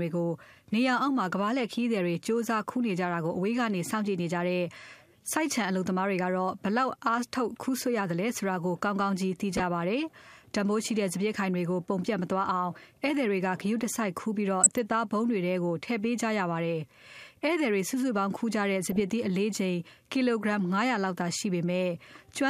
ွေကိုနေရအောင်မှာကဘာလက်ခီးတွေစူးစမ်းခူးနေကြတာကိုအဝေးကနေစောင့်ကြည့်နေကြတဲ့စိုက်ချံအလုပ်သမားတွေကတော့ဘလောက်အားထုတ်ခူးဆွရတယ်လဲဆိုတာကိုကောင်းကောင်းကြီးသိကြပါဗျ။တံမိုးရှိတဲ့စပြစ်ခိုင်တွေကိုပုံပြတ်မသွားအောင်ဧည့်သည်တွေကဂရုတစိုက်ခူးပြီးတော့တစ်သားဘုံတွေထဲကိုထည့်ပေးကြရပါတယ်။ဧည့်သည်တွေစုစုပေါင်းခူးကြတဲ့စပစ်သီးအလေးချိန်ကီလိုဂရမ်900လောက်သာရှိပေမဲ့ကျွမ